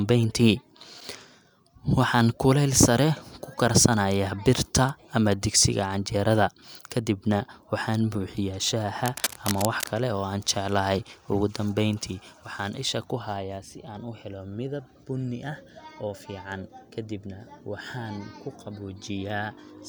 ogudambenti, waxam kulel si saree kukarsanaya birta ama digsiga canjerad, kadibna waxan buxiyaa shaxaxa ama wahkale oo an jeclahay, ogudambenti waxa ishaa kuxaaya, si an uxelo midab buni ah, oo fican, kadibna waxan kuqabojiya